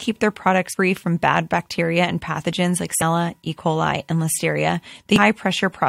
keep their products free from bad bacteria and pathogens like Salmonella, E. coli, and Listeria, they high pressure